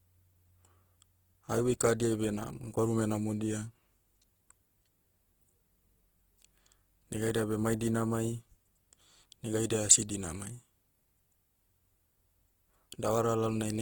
Highway kahadiai beh namo. Gwarume namodia. Nega haidia beh mai dinamai, nega haidia asi dinamai. Davara lalnai